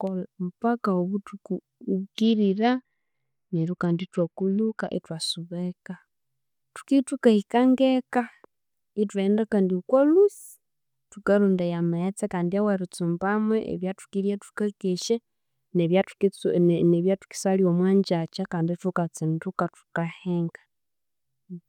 mupaka ah'obuthuku bukirira, neryo kandi ithwakulhuka ithwasuba eka, thukibya thukahika ng'eka ithwaghenda kandi okwa lhusi thukarondaya amaghetse kandi aw'eritsumbamo ebyathukerya thukakesya n'ebyathuketsu ne- n'ebyathukesyalya omwangyakya kandi thukatsinduka thukahinga.